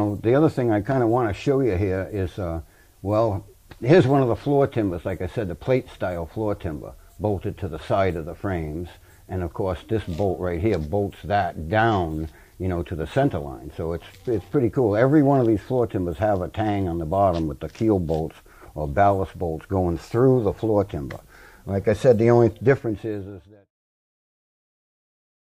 know, the other thing I kind of want to show you here is, uh, well, here's one of the floor timbers, like I said, the plate style floor timber bolted to the side of the frames. And of course, this bolt right here bolts that down, you know, to the center line. So it's, it's pretty cool. Every one of these floor timbers have a tang on the bottom with the keel bolts or ballast bolts going through the floor timber. Like I said, the only difference is, is that uh, you can't fasten the planking